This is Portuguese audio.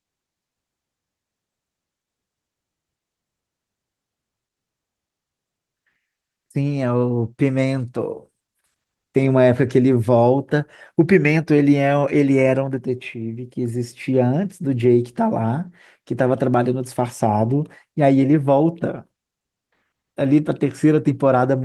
Sim, é o Pimento. Tem uma época que ele volta. O Pimento, ele é, ele era um detetive que existia antes do Jake tá lá, que estava trabalhando disfarçado, e aí ele volta. Ali para a terceira temporada